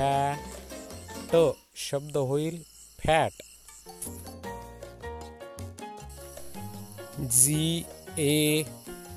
fat शब्द होईल fat जी ए